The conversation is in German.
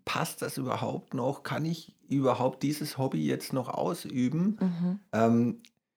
passt das überhaupt noch? Kann ich überhaupt dieses Hobby jetzt noch ausüben? Mhm. Ähm,